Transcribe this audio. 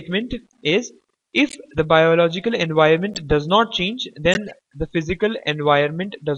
statement is if the biological environment does not change, then the physical environment does